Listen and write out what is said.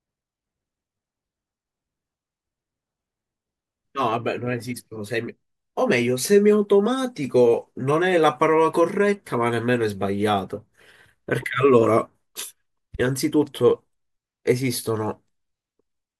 No, vabbè, non esistono semi... O meglio, semiautomatico non è la parola corretta, ma nemmeno è sbagliata. Perché allora... Innanzitutto esistono